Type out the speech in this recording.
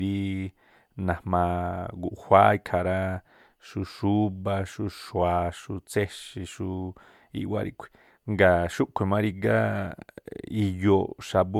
rí najmaa guꞌjuáá ikhaa rá xú xúbá, xú xu̱a, xú tséxi̱, xú i̱ꞌwáꞌ ríꞌkhui̱, ngaa̱ xúꞌkhu̱ má rigá iyooꞌ xábú